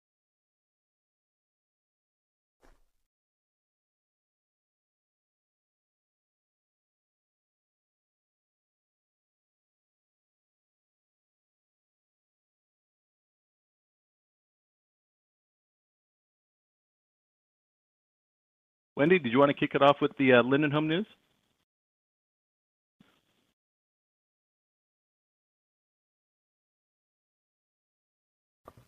Wendi, did you want to kick it off with the uh, Linden Homes news?